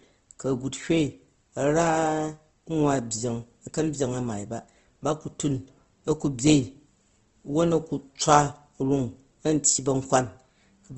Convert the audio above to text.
ku gut hwei a̱ ra nwwa byya̱ng na kan byya̱ng a̱maai ba wwon ba ku tun, a̱ ku byei wwon a̱ ku tswa u̱ rung an tyyi ba̱nkwan ku̱